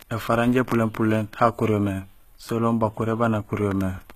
Efara inja épuléén puléén hakuur yo mé selon bakuré baan akuur yo mé.